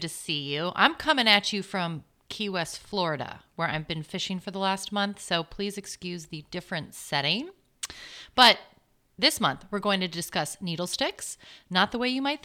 to see you. I'm coming at you from Key West, Florida, where I've been fishing for the last month, so please excuse the different setting. But this month, we're going to discuss needle sticks, not the way you might